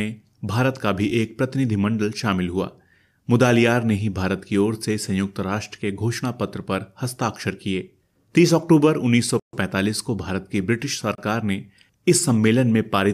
में भारत का भी एक प्रतिनिधिमंडल शामिल हुआ मुदालियार ने ही भारत की ओर से संयुक्त राष्ट्र के घोषणा पत्र पर हस्ताक्षर किए 30 अक्टूबर 1945 को भारत की ब्रिटिश सरकार ने इस सम्मेलन में पारित